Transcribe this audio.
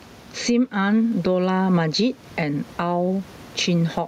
Sim Ann Dollah Majid and Ow Chin